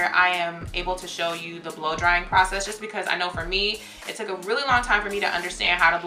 I am able to show you the blow drying process just because I know for me, it took a really long time for me to understand how to